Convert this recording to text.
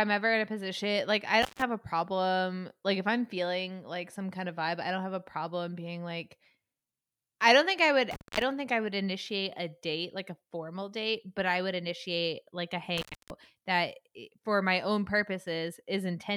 I'm ever in a position like I have a problem like if I'm feeling like some kind of vibe, I don't have a problem being like I don't think I would don't think I would initiate a date like a formal date, but I would initiate like a hangout that eh, for my own purposes is intended